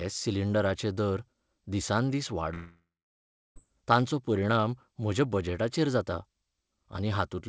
gas सिलिंडराचे दर दिसान दीस वाडत तांचो परिणाम म्हज्या बजेटाचेर जाता, आनी हांतूंतल्यान